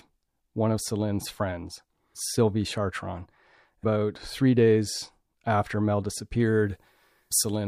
one of Celine's friends, Sylvie Chartron. About three days after Mel disappeared, Celine